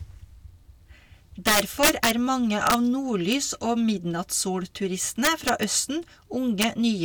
Derfor er mange av nordlys- og midnattssolturistene fra Østen unge,